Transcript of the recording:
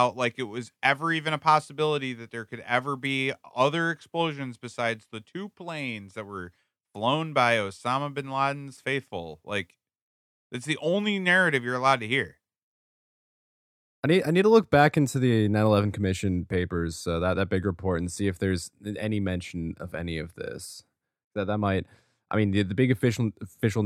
like it was ever even a possibility that there could ever be other explosions besides the two planes that were flown by Osama bin Laden's faithful. Like that's the only narrative you're allowed to hear. I need I need to look back into the 9/11 Commission papers, uh, that that big report, and see if there's any mention of any of this. That that might, I mean, the, the big official official